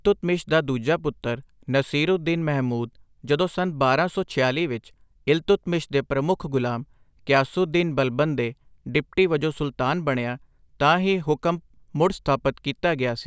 ਇਲਤੁਤਮਿਸ਼ ਦਾ ਦੂਜਾ ਪੁੱਤਰ ਨਸੀਰੂ ਦੀਨ ਮਹਿਮੂਦ ਜਦੋਂ ਸੰਨ ਬਾਰਾਂ ਸੌ ਛਿਆਲ਼ੀ ਵਿੱਚ ਇਲਤੁਤਮਿਸ਼ ਦੇ ਪ੍ਰਮੁੱਖ ਗੁਲਾਮ, ਗਿਆਸੁਉਦ ਦੀਨ ਬਲਬਨ ਦੇ ਡਿਪਟੀ ਵਜੋਂ ਸੁਲਤਾਨ ਬਣਿਆ ਤਾਂ ਹੀ ਹੁਕਮ ਮੁੜ ਸਥਾਪਤ ਕੀਤਾ ਗਿਆ